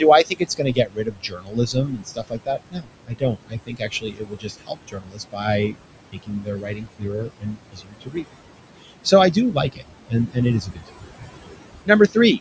do I think it's going to get rid of journalism and stuff like that? No, I don't. I think actually it will just help journalists by making their writing clearer and easier to read. So, I do like it, and, and it is a good tool. Number three,